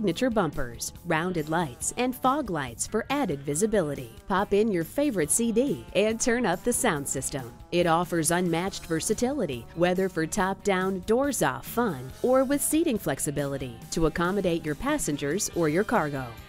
signature bumpers, rounded lights, and fog lights for added visibility. Pop in your favorite CD and turn up the sound system. It offers unmatched versatility, whether for top-down, doors-off fun or with seating flexibility to accommodate your passengers or your cargo.